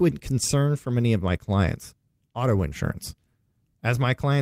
concern for many of my clients auto insurance. As my clients